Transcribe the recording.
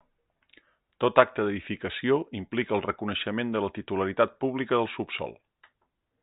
Tot acte d'edificació implica el reconeixement de la titularitat pública del subsòl.